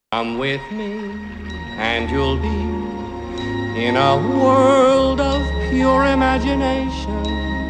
Come with me, and you'll be in a world of pure imagination